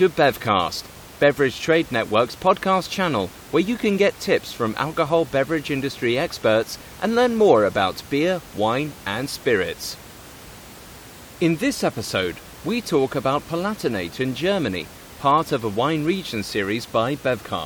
to Bevcast, Beverage Trade Network's podcast channel, where you can get tips from alcohol beverage industry experts and learn more about beer, wine, and spirits. In this episode, we talk about Palatinate in Germany, part of a wine region series by Bevcast.